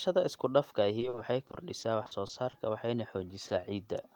iskudhafka ahi waxay kordhisaa wax soosaarka waxayna xoojisaa ciidda.